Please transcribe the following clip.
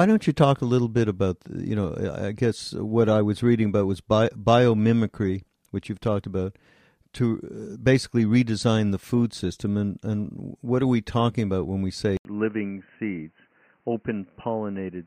don't you talk a little bit about you know I guess what I was reading about was bi- biomimicry, which you've talked about to uh, basically redesign the food system. And, and what are we talking about when we say living seeds, open pollinated